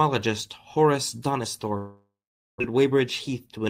entomologist, Horace Donisthorpe, Weybridge Heath to